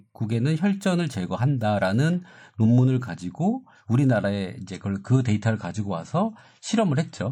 결국에는 혈전을 제거한다라는 논문을 가지고 우리나라에 이제 그걸 그 데이터를 가지고 와서 실험을 했죠.